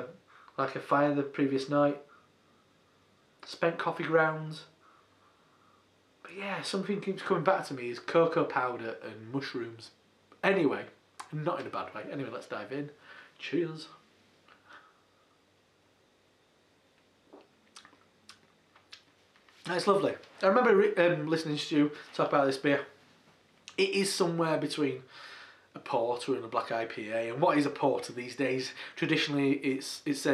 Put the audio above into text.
like a fire the previous night. Spent coffee grounds. But yeah, something keeps coming back to me is cocoa powder and mushrooms. Anyway, not in a bad way. Anyway, let's dive in. Cheers. That's lovely. I remember um, listening to you talk about this beer it is somewhere between a porter and a black IPA. And what is a porter these days? Traditionally, it's it's said